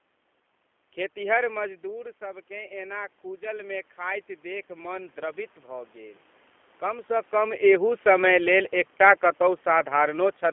खेतिहर मज़दूर सभकेँ एना खूहल में खाइत देखि मन द्रवित भऽ गेल। कमसँ कम एहू समय लेल एकटा कतहु साधारणो